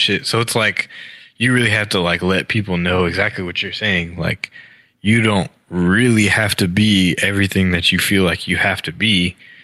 shit. So it's like you really have to like let people know exactly what you're saying. Like you don't really have to be everything that you feel like you have to be